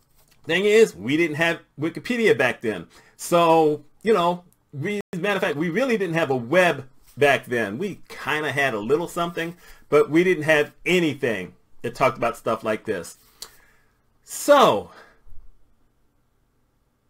Thing is, we didn't have Wikipedia back then. So, you know, we, as a matter of fact, we really didn't have a web back then. We kind of had a little something, but we didn't have anything that talked about stuff like this. So,